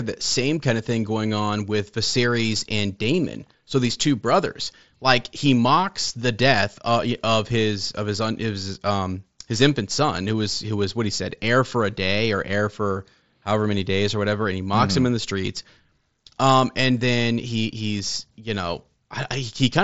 have that same kind of thing going on with Viserys and Daemon so these two brothers like he mocks the death uh, of his of his, un, his um his infant son who was who was what he said heir for a day or heir for however many days or whatever, and he mocks mm-hmm. him in the streets. Um, and then he he's you know I, he kind